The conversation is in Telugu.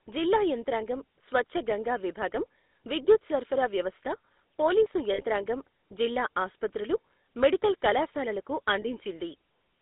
జిల్లా యంత్రాంగం, స్వచ్ఛ గంగా విభాగం, విద్యుత్ సరఫరా వ్యవస్థ, పోలీసు యంత్రాంగం, జిల్లా ఆస్పత్రులు, మెడికల్ కళాశాలలకు అందించింది.